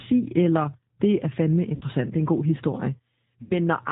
eller det er fandme interessant, det er en god historie. Men når